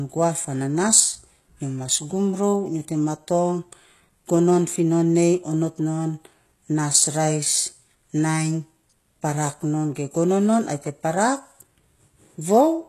guaf ana nas, nyol mas gum rou, nyol te matong gonon finon ei onot non, nas rais nai parak non, ge gonon ai te parak, vou